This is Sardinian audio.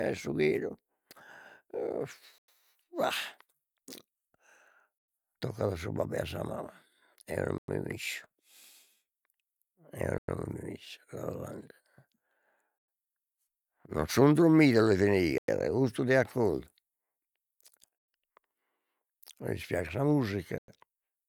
'e su chelu o ua toccat a su babbu e a sa mama, eo non mi miscio, eo non nd'isco avanti, non sun drommidos los beneigat custu de accordu, non lis piaghet sa musica